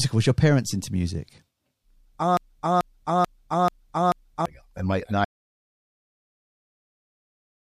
Was your parents into music? Um, growing up, and my and I